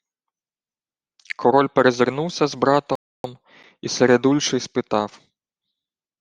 Король перезирнувся з братом, і середульший спитав: